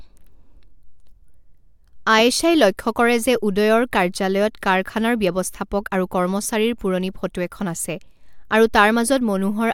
আয়েশাই লক্ষ্য কৰে যে উদয়ৰ কাৰ্য্যালয়ত কাৰখানাৰ ব্যৱস্থাপক আৰু কৰ্মচাৰীৰ পুৰণি ফটো এখন আছে আৰু তাৰ মাজত মনোহৰ